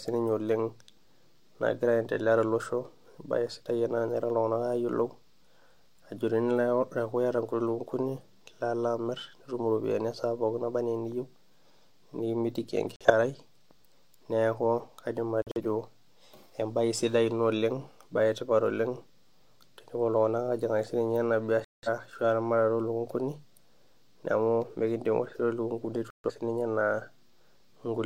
siininye aendelea tolosho ,embae sidai ena tenepuo ltunganak apuo ayiolou teneeku iyata nkuti lukunkuni ,nilo alo amir nitum iropiyiani esaa pookin nana enaa eniyieu nikimitiki enkiharai neeku kaidim atejo embae sidai ina oleng embae etipat ,tenepuo siininche iltunganak apuo ajingaki ena biashara eramaatare oolukunkuni ,neeku ore lukunkuni etiu siininche enaa